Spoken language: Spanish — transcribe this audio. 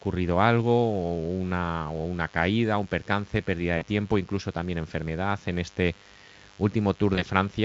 ocurrido algo, o una, caída, un percance, pérdida tiempo, incluso también enfermedad en este último Tour Francia.